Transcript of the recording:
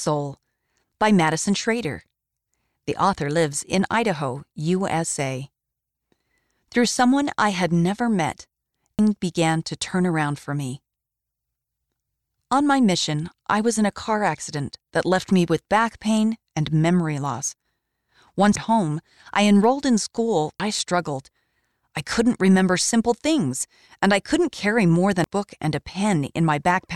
Soul by Madison Schrader. The author lives in Idaho, USA. Through someone I had never met, everything began to turn around for me. On my mission, I was in a car accident that left me with back pain and memory loss. Once home, I enrolled in school, I struggled. I couldn't remember simple things, and I couldn't carry more than notebook and a pen in my backpack